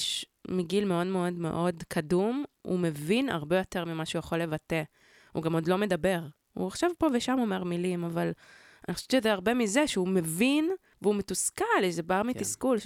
מגיל מאוד מאוד מאוד קדום, הוא מבין הרבה יותר ממה שהוא יכול לבטא. הוא גם עוד לא מדבר. הוא עכשיו פה ושם אומר מילים, אבל אני חושבת שזה הרבה מזה שהוא מבין והוא מתוסכל, איזה בר כן. מתסכול,